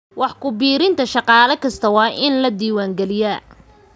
Wax ku biirinta shaqaale kasta waa in la diwaangeliyaa.